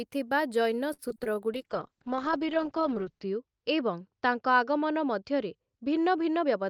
ହୋଇଥିବା ଜୈନ ସୂତ୍ରଗୁଡ଼ିକ ମହାବୀରଙ୍କ ମୃତ୍ୟୁ ଏବଂ ତାଙ୍କ ଆଗମନ ମଧ୍ୟରେ ଭିନ୍ନ ଭିନ୍ନ